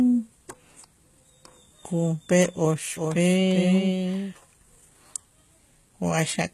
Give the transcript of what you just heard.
junp'ee, oxp'eel,